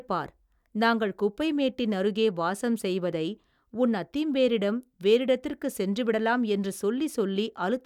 பார் நாங்கள் குப்பை மேட்டின் அருகே வாசம் செய்வதை உன் அத்திம்பேரிடம் வேறிடத்திற்குச் சென்று விடலாம் என்று சொல்லிச் சொல்லி அலுத்து